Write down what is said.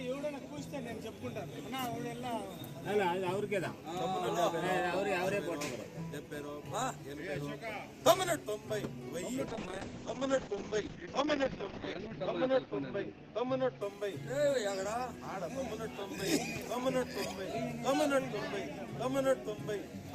ఎవరికేదా ఎవరు ఎవరే పోటీ ಒಂಬೈನೂರ ತೊಂಬತ್ತು